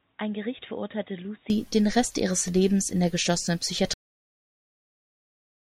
Ein Gericht verurteilt Lucy, den Rest ihres Lebens in der geschlossenen Psychiatrie